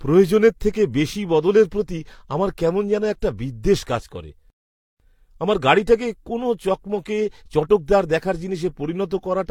প্রয়োজনের থেকে বেশি বদলের প্রতি আমার কেমন জানি একটা বিদ্বেষ কাজ করে। আমার গাড়িটাকে কোনও চকমকে, চটকদার দেখার জিনিসে পরিণত করাটা